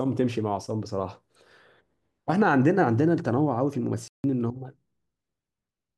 تمشي مع عصام بصراحه واحنا عندنا عندنا التنوع قوي في الممثلين ان هم